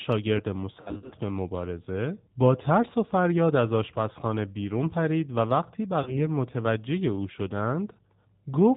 شاگرد مسلط به مبارزه با ترس و فریاد از آشپزخانه بیرون پرید و وقتی بقیه متوجه او شدند گفت